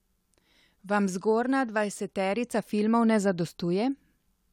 Vam zgornja dvajseterica filmov ne zadostuje?